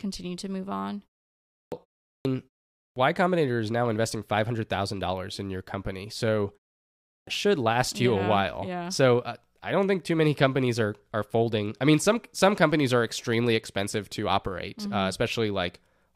continue to move on? Well, mean, Y Combinator is now investing $500,000 in your company. So should last you yeah, a while. Yeah. So uh, I don't think too many companies are are folding. I mean, some some companies are extremely expensive to operate, uh, mm-hmm. uh, especially like